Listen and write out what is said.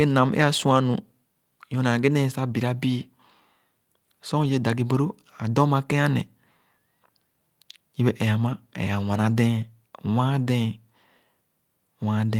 ghe nam ẽ-ã suanu. Nyone na ghé nẽẽ sa birabii. Sar o ye dagi boro, a dɔ̃makẽn ãnè. Yiebè-ẽẽ ãma ẽẽ awãnã dẽn. Wãn dẽn, wàn dẽn